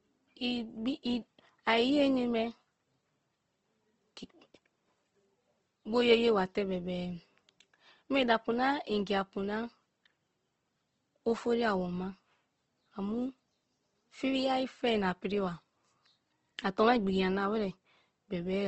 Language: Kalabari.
iyi éné me̠ bu yéyebu-te̠ be̠be̠ inie dapu na ingi apu na ofori awo̠ma fi ayi fé ina piri wa a towa igbigi yoma wirè be̠be̠